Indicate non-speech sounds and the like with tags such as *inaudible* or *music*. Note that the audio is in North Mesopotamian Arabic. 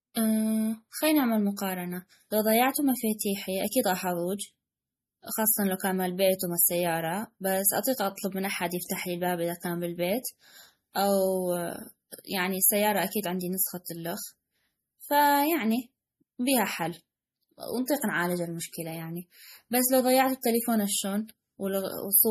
خلي نعمل مقارنة لو ضيعتو مفيتيحي أكيد غاح اضوج خاصةً لو كان مال بيت ومال سيارة بس اطيق اطلب من أحد يفتحلي الباب إذا كان بالبيت او<> يعني السيارة اكيد عندي نسخة الخ ف<> يعني بيها حل ونطيق نعالجا المشكلة يعني بس لو ضيعتو التلفون اشون وال *hesitation* والصور